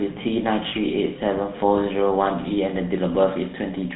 IS T nine three eight seven four Zero one E and Date of birth IS twenty